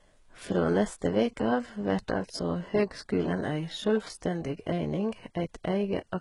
Frå neste veke av vert altså høgskulen ei sjølvstendig eining, eit eige